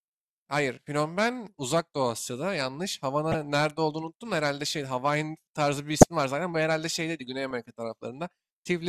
Hayır, Phnom Penh Uzak Doğu Asya'da. Yanlış. Havana nerede olduğunu unuttum. Herhalde şey Hawaiian tarzı bir ismi var zaten. Bu herhalde şeydeydi Güney Amerika taraflarında. Tiflis